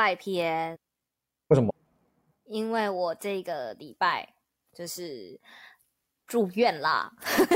外篇。为什么？因为我这个礼拜就是住院啦，